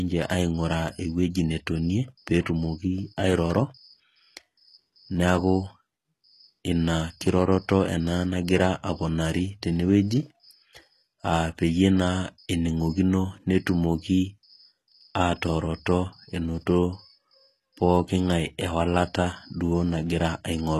niche aiguraa ewueji netonie petumoki airoro neeku ena kiroroto nagira alo dukuya tenewueji pee enigokino netumoki atoroto enoto pooki ngae ewalata nagira duo aing'oru